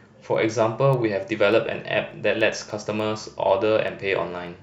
for example we have developed an app that lets customers order and pay online